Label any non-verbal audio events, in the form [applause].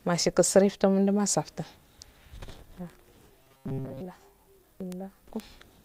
mashingrufstu umdu mafstta [noise]